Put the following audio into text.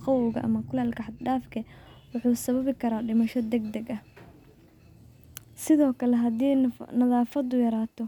qabowga ama kulaylka xad-dhaafka ah wuxuu sababi karaa dhimasho degdeg ah. Sidoo kale, haddii nadaafaddu yaraanayso,